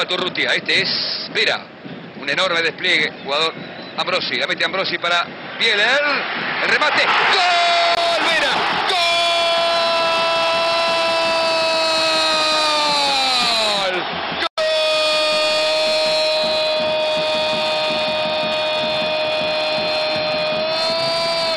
Paturrutia. Este es Vera un enorme despliegue, jugador Ambrosi, la mete Ambrosi para Bieler, el remate, ¡Gol! ¡Vera! ¡Gol! ¡Gol!